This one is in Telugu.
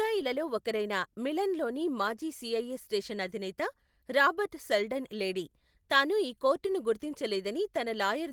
ముద్దాయిలులో ఒకరైన మిలన్లోని మాజీ సిఐఏ స్టేషన్ అధినేత రాబర్ట్ సెల్డన్ లేడీ, తాను ఈ కోర్టును గుర్తించలేదని తన లాయర్